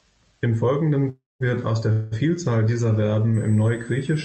Im Folgenden wird aus der Vielzahl dieser Verben im Neugriechischen eine Auswahl